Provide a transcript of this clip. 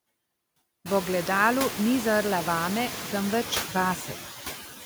V ogledalu ni zrla vame, temveč vase.